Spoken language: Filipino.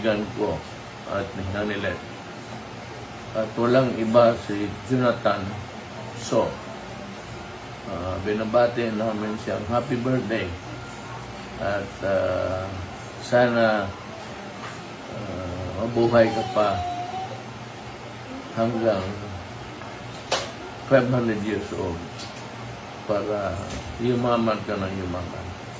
ko at ni Hanilet. At walang iba si Jonathan So. Uh, binabati namin siyang happy birthday. At uh, sana uh, mabuhay ka pa hanggang 500 years old para yumaman ka ng yumaman.